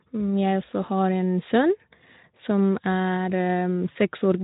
Jeg også har en sønn som er seks år